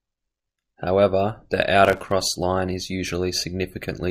However, the outer cross line is usually significantly